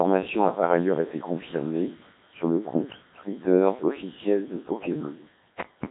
information a par ailleurs été confirmée sur le compte Twitter officiel de Pokémon.